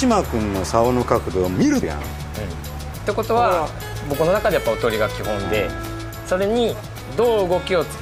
島君の竿の角度を見るうん、ってことは僕の中でやっぱおとりが基本で、うん、それにどう動きを作